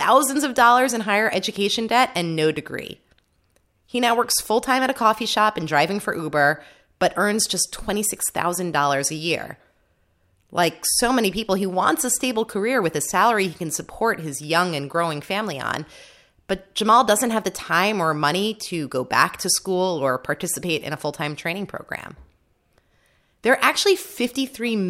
thousands of dollars in higher education debt and no degree. He now works full time at a coffee shop and driving for Uber but earns just $26,000 a year. Like so many people, he wants a stable career with a salary he can support his young and growing family on. But Jamal doesn't have the time or money to go back to school or participate in a full time training program. There are actually 53